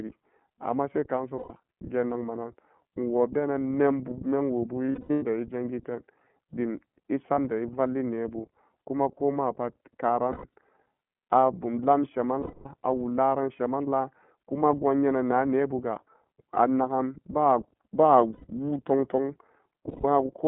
amma soka'an soga geen nakma nan enwobenan membu memwobu ejimde ejangi pen dim esamde de evalli nebu kuma ko ma pat karan abum lam sheman awularan sheman laan kuma goon nyenan na nebuga anag'an ba wu tong tong kuma ko